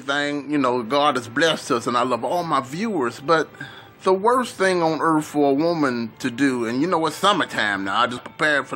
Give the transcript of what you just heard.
everything. You know, God has blessed us, and I love all my viewers. But the worst thing on earth for a woman to do, and you know it's summertime now. I just prepared for